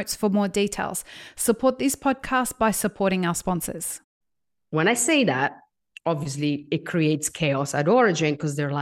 for more details. Support this podcast by supporting our sponsors. When I say that, obviously it creates chaos at origin because they're